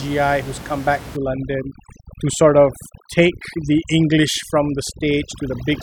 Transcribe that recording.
GI who's come back to London to sort of take the English from the stage to the big